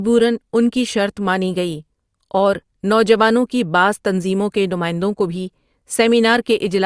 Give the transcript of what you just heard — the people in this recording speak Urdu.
مجبوراً ان کی شرط مانی گئی اور نوجوانوں کی بعض تنظیموں کے نمائندوں کو بھی سیمینار کے